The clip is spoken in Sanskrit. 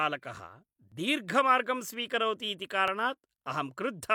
चालकः दीर्घमार्गं स्वीकरोति इति कारणात् अहं क्रुद्धः